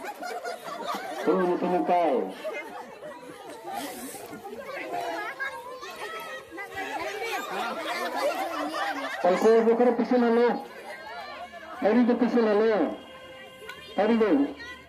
これも向かい。Alcohol, vou para a piscina, não. tarigo pisil lalo, tarigo,